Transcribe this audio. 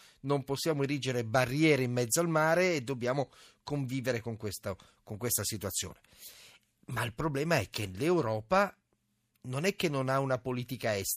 non possiamo erigere barriere in mezzo al mare e dobbiamo convivere con questa, con questa situazione. Ma il problema è che l'Europa non è che non ha una politica estera,